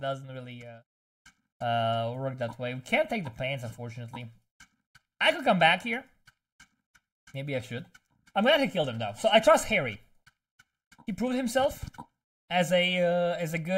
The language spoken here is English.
doesn't really uh, uh, work that way. We can't take the pants, unfortunately. I could come back here. Maybe I should. I'm glad to killed him though. So I trust Harry. He proved himself as a uh, as a